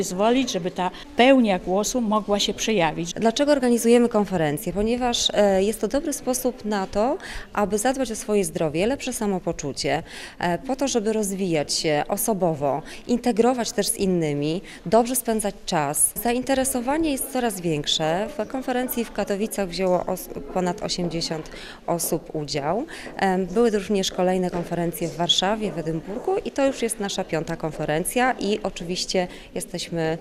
wyzwolić, żeby ta pełnia głosu mogła się przejawić. Dlaczego organizujemy konferencję? Ponieważ e, jest to dobry sposób na to, aby zadbać o swoje zdrowie, lepsze samopoczucie, e, po to, żeby rozwijać się osobowo, integrować też z innymi, dobrze spędzać czas. Zainteresowanie jest coraz większe. W konferencji w Katowicach wzięło ponad 80 osób udział. E, były również kolejne konferencje w Warszawie, w Edynburgu i to już jest nasza piąta konferencja i oczywiście jesteśmy